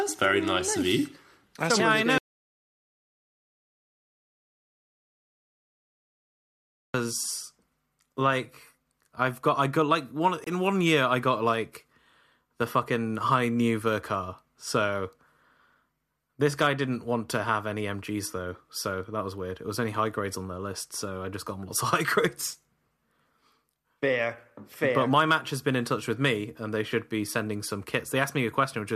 That's very nice, nice, of you. That's yeah, I know. because, like, I've got I got like one in one year I got like the fucking high new car. So this guy didn't want to have any MGs though, so that was weird. It was only high grades on their list, so I just got lots of high grades. Fair, fair. But my match has been in touch with me, and they should be sending some kits. They asked me a question, which